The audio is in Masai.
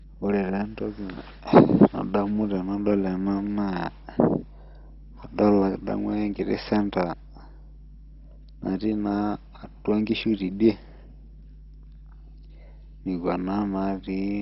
Ore taa entoki nadamu tenadol ena naa adol adamu ake enkiti centre natii naa atua inkishu tidie nekua naa natii